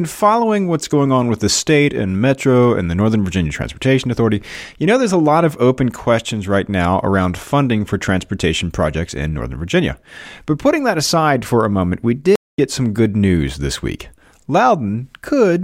following what's going on with the state and Metro and the Northern Virginia Transportation Authority, you know there's a lot of open questions right now around funding for transportation projects in Northern Virginia. But putting that aside for a moment, we did get some good news this week. Loudoun could,